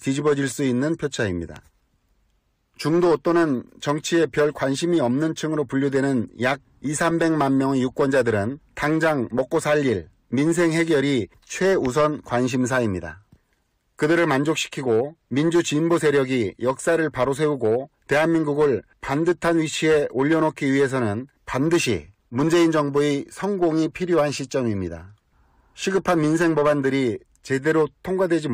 뒤집어질 수 있는 표 차입니다. 중도 또는 정치에 별 관심이 없는 층으로 분류되는 약 2, 300만 명의 유권자들은 당장 먹고 살 일, 민생 해결이 최우선 관심사입니다. 그들을 만족시키고 민주진보 세력이 역사를 바로 세우고 대한민국을 반듯한 위치에 올려놓기 위해서는 반드시 문재인 정부의 성공이 필요한 시점입니다. 시급한 민생 법안들이 제대로 통과되지